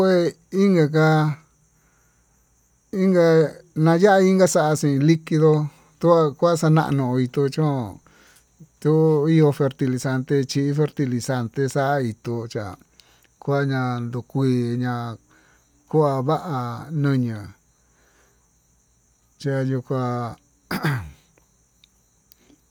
kué inka, inka naya'í xaxi liquido tua kua xananuu itó chón to'o ihó fertilizanté chí fertilizante cha'a ituu chá kuaña kui ma'a kuá va'a, nuu ña'a cha'a yo'o kuá ajan